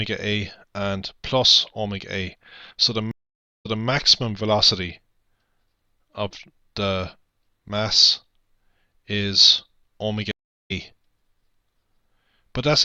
A and plus omega A. So the maximum velocity of the mass is omega A. But that's